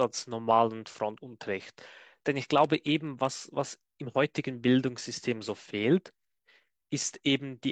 als normalen Frontunterricht. Denn ich glaube eben, was, was im heutigen Bildungssystem so fehlt, ist eben die